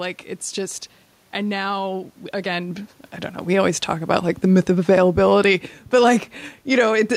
like it's just, and now, again, I don't know. We always talk about like the myth of availability, but like, you know, it,